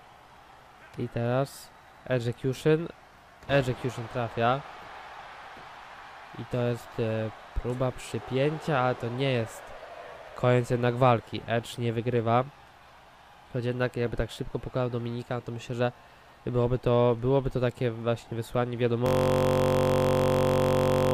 I teraz Execution. Execution trafia. I to jest e, próba przypięcia, ale to nie jest Koniec jednak walki. Edge nie wygrywa. Choć jednak jakby tak szybko pokonał Dominika, to myślę, że byłoby to, byłoby to takie właśnie wysłanie wiadomości